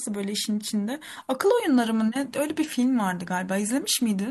böyle işin içinde. Akıl oyunları mı ne? Öyle bir film vardı galiba. İzlemiş miydin?